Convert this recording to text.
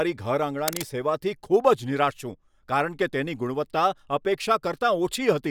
ઘર આંગણાની સેવાથી ખૂબ જ નિરાશ છું કારણ કે ગુણવત્તા અપેક્ષા કરતા ઓછી હતી.